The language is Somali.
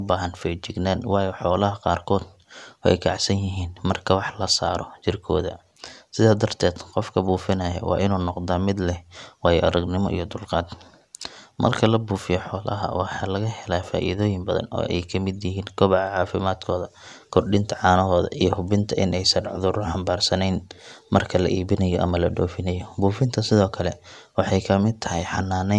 baahan feejignaan, waayo xoolaha qaarkood way kacsan yihiin marka wax la saaro jirkooda, sidaa darteed qofka buufinaya waa inuu noqdaa mid leh waayo-aragnimo iyo dulqaad. Marka la buufiyo xoolaha waxa laga helaa faa’iidooyin badan oo ay ka mid yihiin kobaca caafimaadkooda, kordhinta caanahooda iyo hubinta in aysan cudurro xambaarsanayn marka la iibinayo ama la dhoofinayo. Buufinta sidoo kale waxay ka mid tahay xanaaneynta